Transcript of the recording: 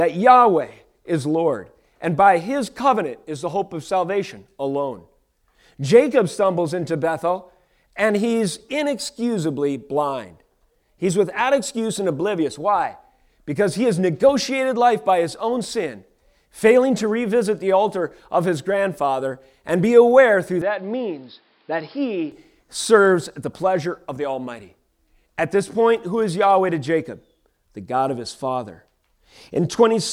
that Yahweh is Lord, and by his covenant is the hope of salvation alone. Jacob stumbles into Bethel, and he's inexcusably blind. He's without excuse and oblivious. Why? Because he has negotiated life by his own sin, failing to revisit the altar of his grandfather and be aware through that means that he serves at the pleasure of the Almighty. At this point, who is Yahweh to Jacob? The God of his father. In 27,